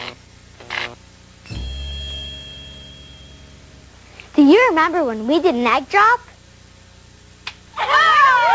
Do you remember when we did an egg drop?